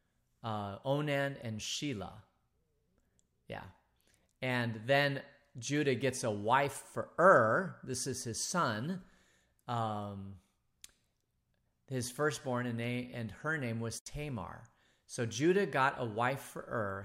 Onan, and Shelah. Yeah. And then Judah gets a wife for Ur. This is his son. Um, his firstborn, and, her name was Tamar. So Judah got a wife for Ur,